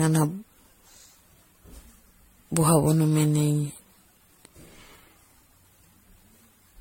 na boha vonom enei